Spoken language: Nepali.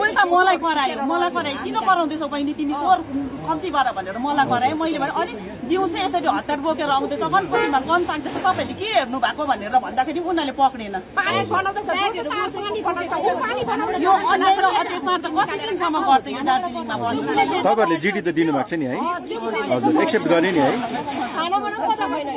उल्टा मलाई करायो मलाई करायो किन कराउँदैछौ बहिनी तिमी स्वर कम्ती गर भनेर मलाई करायो मैले भने अलिक दिउँसै यसरी हतियार बोकेर आउँदैछ गणपतिमा कन साग्दैछ तपाईँहरूले के हेर्नु भएको भनेर भन्दाखेरि उनीहरूले पक्रेन यो अन्याय र अत्याचार त कति दिनसम्म गर्छ यो दार्जिलिङमा तपाईँहरूले जिडी त दिनुभएको छ नि है हजुर